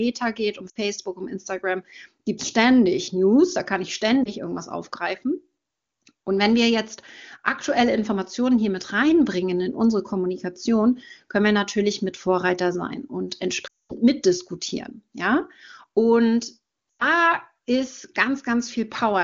Meta geht, um Facebook, um Instagram, gibt es ständig News, da kann ich ständig irgendwas aufgreifen. Und wenn wir jetzt aktuelle Informationen hier mit reinbringen in unsere Kommunikation, können wir natürlich mit Vorreiter sein und entsprechend mitdiskutieren, ja? Und da ist ganz, ganz viel Power